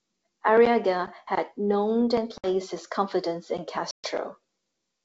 Arriaga had known and placed his confidence in Castro.